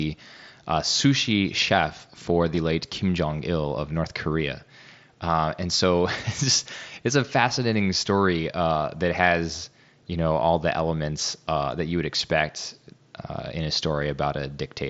the uh, sushi chef for the late Kim Jong Il of North Korea. Uh, and so it's, it's a fascinating story uh, that has you know all the elements uh, that you would expect uh, in a story about a dictator